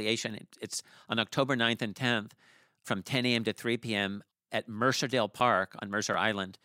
affiliation. It's on October 9th and 10th from 10 a.m. to 3 p.m. at Mercerdale Park on Mercer Island.